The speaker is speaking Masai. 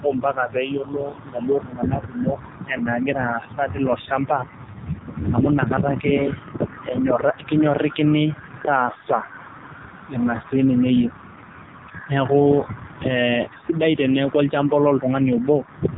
mpaka peeyiolo iladuoo tunganak, kumok enagiraa aasa teilo shampa. amu inakata ake enyorakini taasa Ina sii ninye iyie. neeku, sidai teneeku olchampa oltungani obo,